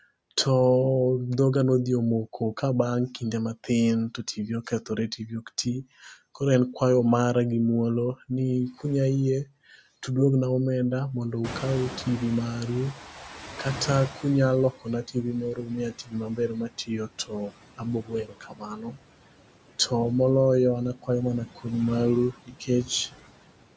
To dhoga nodhi omoko ka bang' kinde mathin to TV okethore TV ok ti. Koro en kwayo mara gi muplo ni kunya yie tu duogna omenda mondo okaw TV maru. Kata kunyalokona TV moro umiya TV maber matiyo abro goyo erokamano. To moloyo ana akwayo mana kony maru nikech